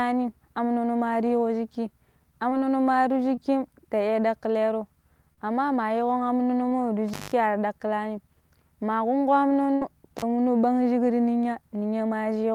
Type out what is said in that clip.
am nono ma reeƙo shikki, am nono ma ru jikkim ta iya dakilero, amma ma yiƙomo aam nonomo ti aar dakilani maa ƙungo aam nono ti muno bangji ti shikki ti ninya ninya ma shiƙo